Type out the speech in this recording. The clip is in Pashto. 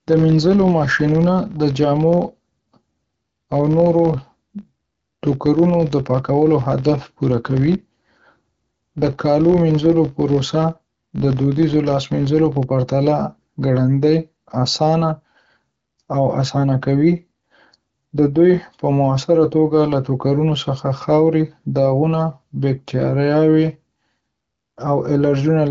د مینځلو ماشینونه د جامو او نورو ټوکرونو د پاکولو هدف پوره کوي، د کالو مینځلو پروسه د دودیزو لاس مینځلو په پرتله ګړندۍ، اسانه او اسانه کوي. دوی په مؤثره توګه له ټوکرانو څخه خاورې، داغونه، باکتریاوې او الرجینونه